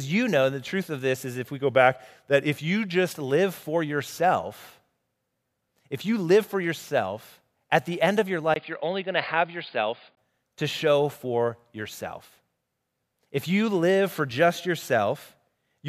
you know the truth of this is if we go back, that if you just live for yourself, if you live for yourself, at the end of your life, you're only going to have yourself to show for yourself. If you live for just yourself,